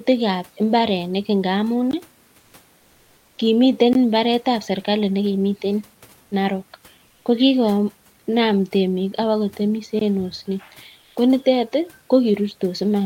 ab mbarenik ngamuun ii kimiten mbaret ab serikali ko kigonam temiik ak ko biteet ko kirutos